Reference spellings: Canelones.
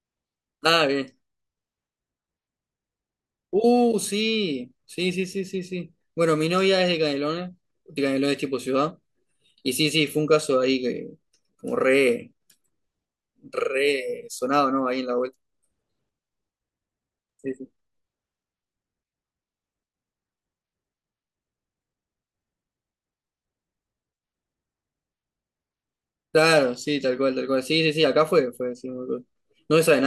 Ah, bien. Uh, sí, sí, sí, sí, sí, sí. Bueno, mi novia es de Canelones, de Canelones tipo ciudad. Y sí, sí, fue un caso ahí que, como re, re sonado, ¿no? Ahí en la vuelta. Sí, sí. Claro, sí, tal cual, tal cual. Sí, sí, sí, acá fue, fue, sí, muy cool. No se sabe